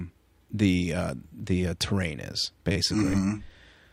the uh, the uh, terrain is basically. Mm-hmm.